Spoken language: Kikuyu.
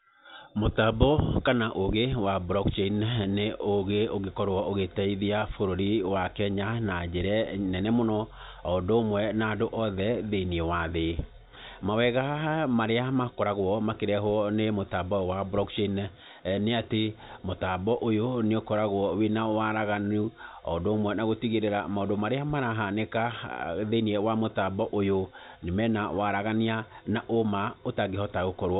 Mũtambo kana ũũgĩ wa block chain nĩ ũũgĩ ũngĩkorwo ũgĩteithia bũrũri wa Kenya na njĩra nene mũno, o ũndũ ũmwe na andũ othe thĩiniĩ wa thĩ. Mawega marĩa makoragwo makĩrehwo nĩ mũtambo ũyũ wa block chain, nĩ atĩ, mũtambo ũyũ nĩ ũkoragwo wĩna waraganu, o ũndũ ũmwe na gũtigĩrĩra maũndũ marĩa marahanĩka thĩiniĩ wa mũtambo ũyũ, nĩ mena waragania na ũũma ũtangĩhota gũkorwo